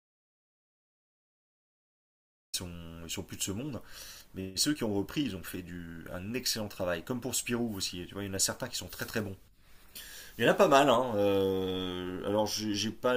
sont, ils sont plus de ce monde. Mais ceux qui ont repris, ils ont fait du, un excellent travail. Comme pour Spirou aussi, tu vois, il y en a certains qui sont très très bons. Il y en a pas mal, hein. euh, alors j'ai j'ai pas